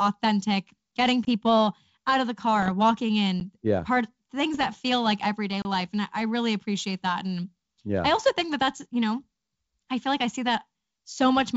authentic getting people out of the car, walking in. Yeah. Part things that feel like everyday life, and I, I really appreciate that. And yeah, I also think that that's you know, I feel like I see that so much